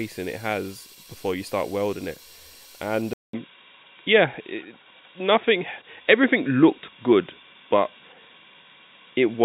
bracing it has before you start welding it and um, yeah it, nothing everything looked good but it